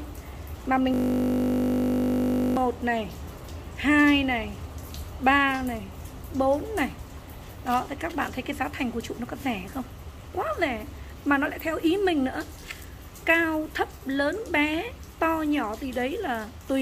mà mình một này hai này ba này bốn này đó thì các bạn thấy cái giá thành của trụ nó có rẻ không quá rẻ mà nó lại theo ý mình nữa cao thấp lớn bé to nhỏ thì đấy là tùy